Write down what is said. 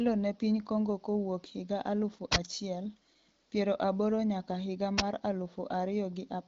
ne piny Kongo kowuok higa alufu achiel ,piero aboro nyaka higa mar alufu ariyo gi